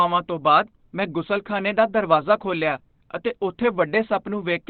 ਹਵਾਵਾਂ ਤੋਂ ਬਾਅਦ, ਮੈਂ ਗੁਸਲਖ਼ਾਨੇ ਦਾ ਦਰਵਾਜ਼ਾ ਖੋਲ੍ਹਿਆ ਅਤੇ ਉੱਥੇ ਵੱਡੇ ਸੱਪ ਨੂੰ ਵੇਖ ਕੇ